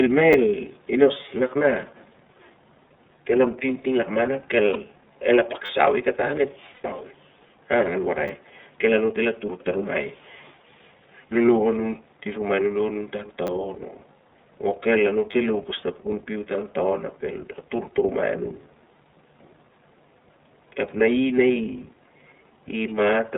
baran el lamatin ting lakman ap el apaksai kata antuon. Elatur ti rumai lo'lou anun to antaon ap elatur toh rumai anun. Na i nai mat